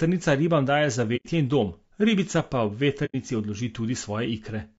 vetrnica ribam daje zavetje in dom, ribica pa ob vetrnici odloži tudi svoje ikre.